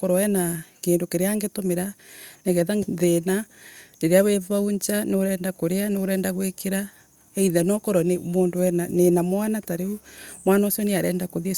gukorwa ena kindu kiria angitumira, nigetha nginya thina riria wi vau nja riurenda kuria, nurenda guikara. either nookorwe nina mundu erianina mwana tariu, mwana ucio niarenda kuthie